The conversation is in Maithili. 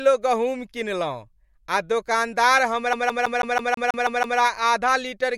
किलो गहूम किनलहुँ आ दोकानदार हमरा आधा लीटर